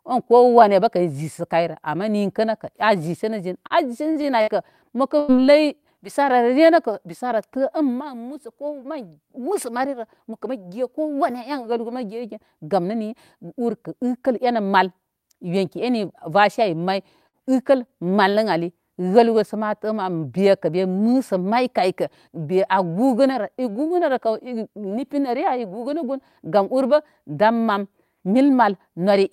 Ən ko wanə bə kən zisə kəyrə ama ninkə nəkə a zisənə zin. A zisənə zin ay kə məkən ləy bisara rə re nəkə bisara tə ən mən məsə ko mən məsə mari rə mə ge kowana ən wəl guru mə gey gen gam nə ni urkə ənkəl ani mal, yonki eni vase ay may ənkəl mə mal ən ali wəl sə mən be kə mi məsə may kay kə be a gugənərə. A gugənərəkə ni pinya? I gugənə gun gam ur bə dam mal nil mal nore